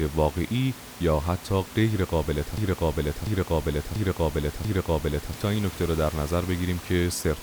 واقعی یا حتی غیر قابل تصور تا این نکته را در نظر بگیریم که